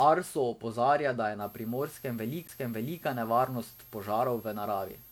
Arso opozarja, da je na Primorskem velika nevarnost požarov v naravi.